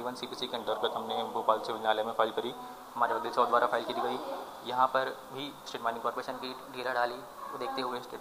one सी के अंतर्गत हमने भोपाल से न्यायालय में फाइल करी हमारे वकील साहब द्वारा फाइल की गई यहाँ पर भी स्टेट माइनिंग कॉर्पोरेशन की डीरा डाली को देखते हुए स्टेटमेंट